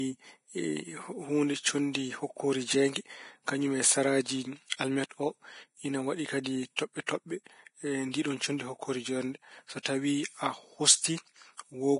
huunde, conndi hokkoori jeeynge. Kañum e saraaji almet ina waɗi kadi toɓɓe toɓɓe ndiiɗoon conndi hokkoori jeeynge. So tawi a hosti,